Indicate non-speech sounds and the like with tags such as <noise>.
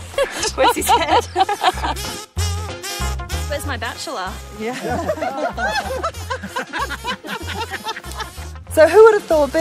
Where's his head? Where's my bachelor? Yeah. <laughs> So who would have thought